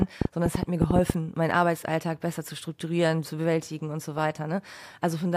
sondern es hat mir geholfen, meinen Arbeitsalltag besser zu strukturieren, zu bewältigen und so weiter. Ne? Also von